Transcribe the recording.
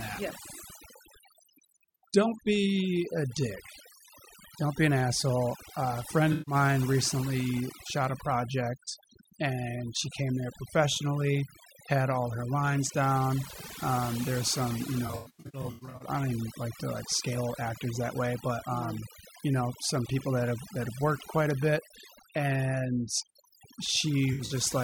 that. Yes don't be a dick. Don't be an asshole. A friend mine recently shot a project and she came there professionally, had all her lines down. Um, there's some, you know, middle of the road. I don't even like to like scale actors that way, but mm. um, mm. you know, some people that have that have worked quite a bit and she was just